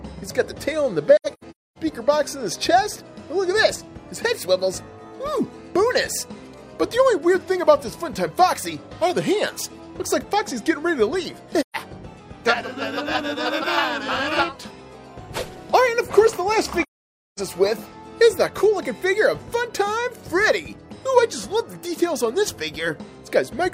He's got the tail in the back, the speaker box in his chest, and look at this. His head swivels. Ooh, bonus! But the only weird thing about this Funtime Foxy are the hands. Looks like Foxy's getting ready to leave. Alright, and of course the last figure us with is the cool looking figure of Funtime Freddy. Ooh, I just love the details on this figure. This guy's